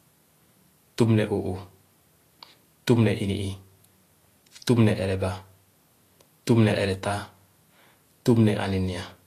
tüp ne o'ooh, tüp ne ini-ii, tüp ne erabà, tüp ne eretaa, tüp ne aninya,